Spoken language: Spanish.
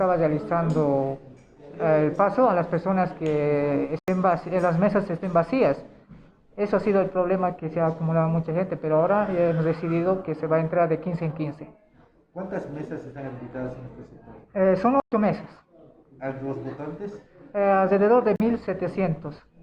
estaba realizando eh, el paso a las personas que estén las mesas estén vacías. Eso ha sido el problema que se ha acumulado mucha gente, pero ahora hemos decidido que se va a entrar de 15 en 15. ¿Cuántas mesas están habilitadas en este sector? Eh, son ocho mesas. ¿A los votantes? alrededor de 1.700.